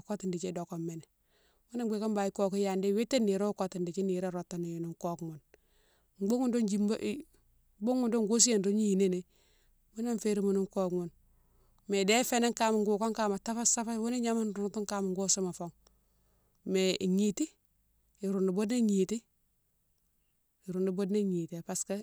kotini dékdi idokémini. Ghounné bigué bane ikokou yadi witine nirone wo kotou dékdi niroma rotane younou kokou moune, boughoune dou jumbo boughoune dou goustou yane nro gni nini ghounné férine ghounou kokou ghoune mé dé fénan ka kougone kama ghounou gnama roundoutou kama goustouma fo mé ignity, iroundou boude ignity, iroundou boude ignity parce que